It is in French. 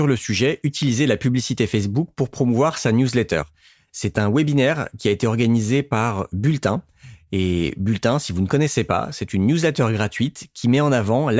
le sujet Utiliser la publicité Facebook pour promouvoir sa newsletter. C'est un webinaire qui a été organisé par Bulletin. Et Bulletin, si vous ne connaissez pas, c'est une newsletter gratuite qui met en avant